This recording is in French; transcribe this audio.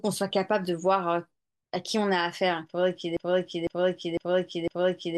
qu'on soit capable de voir euh, à qui on a affaire. Il faudrait qu'il y ait